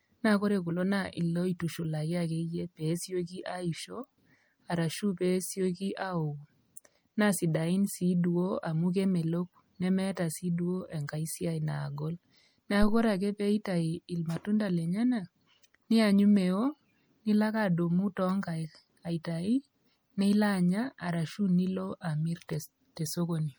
naa kore kulo naa iloitushulaki akeyie pee esioki aisho arashu pee esioki aoku naa sidain sii duo amu kemelok nemeeta sii duo enkae siai naagol. Neeku ore ake peeitayu irmatunda lenyenak, ninyanyu meo nilo ake adung'u too nkaek, aitayu nilo anya ashu nilo amir te esokoni.